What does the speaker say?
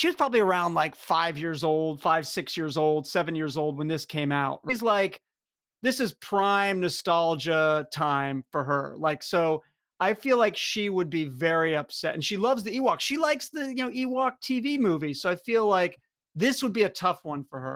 she was probably around like five years old, five, six years old, seven years old when this came out, she's like, this is prime nostalgia time for her. Like, so I feel like she would be very upset. And she loves the Ewok. She likes the, you know, Ewok TV movie. So I feel like this would be a tough one for her.